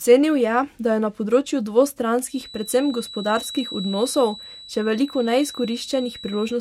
Ocenil je, da je na področju dvostranskih, predvsem gospodarskih odnosov, še veliko neizkoriščenih priložnosti